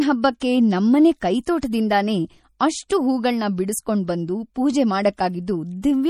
ಹಬ್ಬಕ್ಕೆ ನಮ್ಮನೆ ಕೈತೋಟದಿಂದನೇ ಅಷ್ಟೂ ಹೂಗಳ್ನ ಬಿಡುಸ್ಕೊಂಡ್‌ ಬಂದು ಪೂಜೆ ಮಾಡಕ್ಕಾಗಿದ್ದು